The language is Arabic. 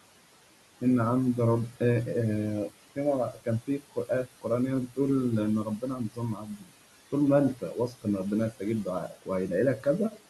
ان عند رب آه آه فيما كان في ق- آية في القرآن يعني بتقول ان ربنا عند ظن عبده طول ما انت واثق ان ربنا هيستجيب دعائك وهيلاقي لك كذا